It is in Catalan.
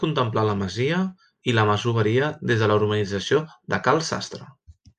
contemplar la masia i la masoveria des de la urbanització de Cal Sastre.